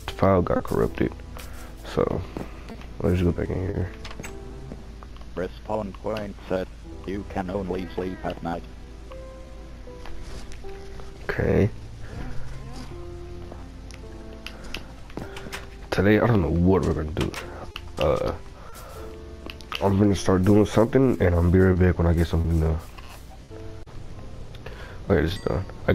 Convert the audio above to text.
file got corrupted. So let's go back in here. Foreign Queen said you can only sleep at night. Okay. Today, I don't know what we're gonna do. Uh, I'm gonna start doing something, and I'm be right back when I get something done. Okay, it's done. I